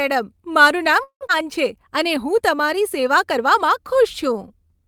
Madam, મારું નામ ખાન છે અને હું તમારી સેવા કરવામાં ખુશ છું.